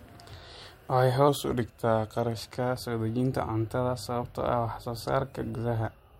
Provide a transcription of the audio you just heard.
Waxay hoos u dhigtaa kharashka soo dejinta cuntada sababtoo ah wax soo saarka gudaha.